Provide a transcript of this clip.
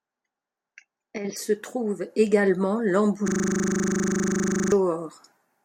Elle se trouve également l'embouchure Johor.